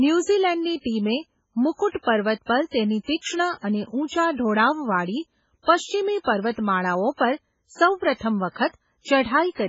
ન્યુઝીલેન્ડની ટીમે મુકુટ પર્વત પર તેની તીક્ષ્ણ અને ઊંચા ઢોળાવવાળી પશ્ચિમી પર્વતમાળાઓ પર સૌપ્રથમ વખત ચઢાઈ